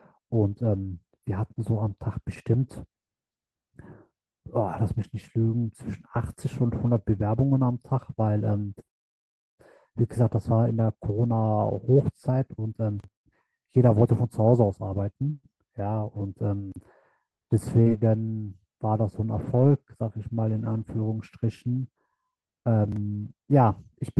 Und ähm, wir hatten so am Tag bestimmt, oh, lass mich nicht lügen, zwischen 80 und 100 Bewerbungen am Tag, weil, ähm, wie gesagt, das war in der Corona-Hochzeit und ähm, jeder wollte von zu Hause aus arbeiten. Ja, und ähm, Deswegen war das so ein Erfolg, sag ich mal in Anführungsstrichen. Ähm, ja, ich